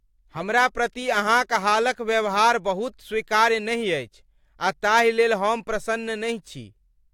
हमरा प्रति अहाँक हालक व्यवहार बहुत स्वीकार्य नहि अछि आ ताहि लेल हम प्रसन्न नहि छी।